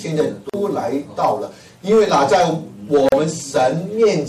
现在都来到了。”因为哪在？我们神面